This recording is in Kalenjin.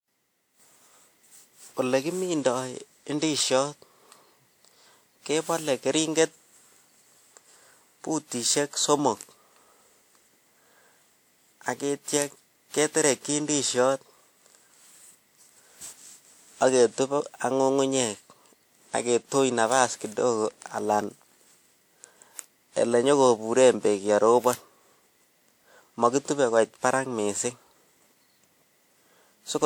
Olegimindoo ndisyoot kebole keringet butisyeek somok ak yeityoo keterekyii ndisyoot ak ketub ak ngungunyeek ak kituuch nabass kidogo yenyogobureen beek yerobon mogitube koit baraak miising